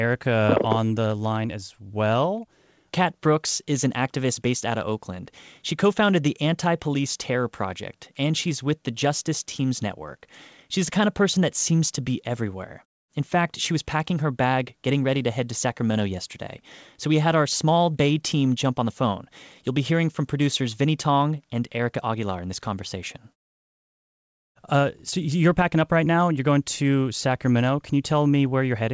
Erica on the line as well. Cat Brooks is an activist based out of Oakland. She co founded the Anti Police Terror Project, and she's with the Justice Teams Network. She's the kind of person that seems to be everywhere. In fact, she was packing her bag, getting ready to head to Sacramento yesterday. So we had our small Bay team jump on the phone. You'll be hearing from producers Vinny Tong and Erika Aguilar in this conversation. Uh, so you're packing up right now and you're going to Sacramento. Can you tell me where you're heading?